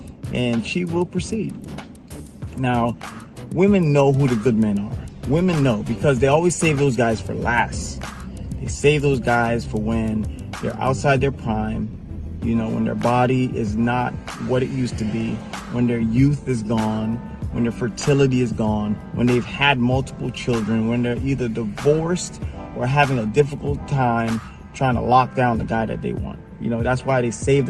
and she will proceed. Now, women know who the good men are. Women know because they always save those guys for last. They save those guys for when they're outside their prime, you know, when their body is not what it used to be, when their youth is gone, when their fertility is gone, when they've had multiple children, when they're either divorced or having a difficult time trying to lock down the guy that they want. You know, that's why they save the